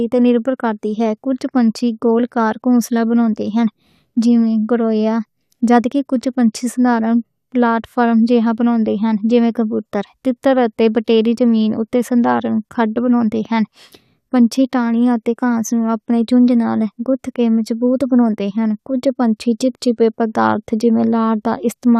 تے مواد تے کردے ہے۔ کچھ پرندے کالک جیہیاں چیزاں نال گھونسلے بناؤندے ہے۔ جی میں گوریا جات دے کچھ پرندے سندران پتھران جا سانچے بناؤندے ہے۔ جی میں کبوتر، تیتر اتے بٹیر زمین اتے سندران کھڈ بناؤندے ہے۔ کچھ پرندے ٹہنی اتے گھاس نوں اپنی چونچ نال بُن کے گھونسلہ بناؤندے ہے۔ کچھ پرندے چپکدار پدارتھ دا، جی میں لعاب دا، استعمال